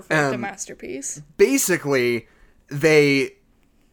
um, a masterpiece. Basically, they